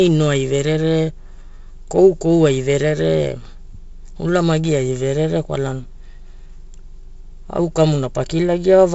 maino ai verere, koukou ai verere, ulamagi ai verere kwalana au kamuna pakilagiawa